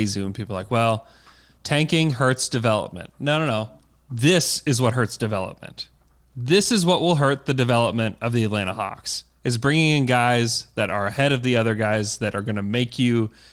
when people are like, well, tanking hurts development. No, no, no. This is what hurts development this is what will hurt the development of the Atlanta Hawks is bringing in guys that are ahead of the other guys that are going to make you